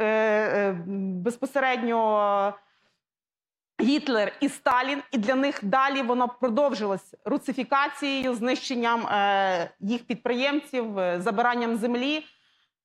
безпосередньо. Гітлер і Сталін, і для них далі воно продовжилось руцифікацією, знищенням е, їх підприємців, е, забиранням землі.